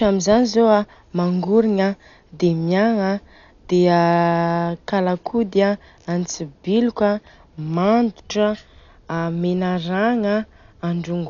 amizany zô a mangorigna a, miagna an de a kalakody an, antsibiloka, mandotra an, a menaragna an,